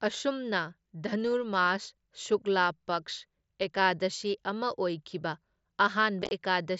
ꯑꯁꯨꯝꯅ ꯙꯅꯨꯔꯃꯥꯁ ꯁꯨꯛꯂꯥ ꯄꯛꯁ ꯑꯦꯀꯥꯗꯁꯤ ꯑꯃ ꯑꯣꯏꯈꯤꯕ, ꯑꯍꯥꯟꯕ ꯑꯦꯀꯥꯗꯁꯤ